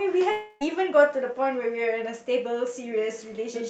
we we even gone to the point where we are in a stable serious relationship